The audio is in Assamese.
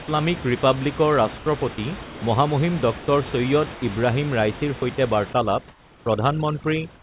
ইছলামিক ৰিপাব্লিকৰ ৰাষ্ট্ৰপতি মহামহিম ড০ ছৈঈদ ইব্ৰাহিম ৰাইছিৰ সৈতে বাৰ্তালাপ প্ৰধানমন্ত্ৰী শ্ৰী